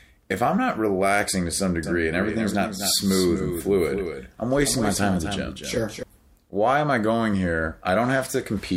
If I'm not relaxing to some degree and everything's not smooth and fluid, I'm wasting my time at the gym. Sure. Why am I going here? I don't have to compete.